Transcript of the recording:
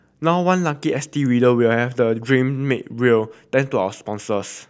now one lucky S T reader will have that dream made real thanks to our sponsors